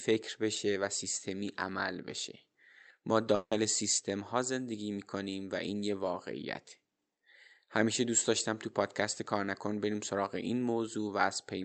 فکر بشه و سیستمی عمل بشه ما داخل سیستم ها زندگی کنیم و این یه واقعیت همیشه دوست داشتم تو پادکست کار نکن بریم سراغ این موضوع و از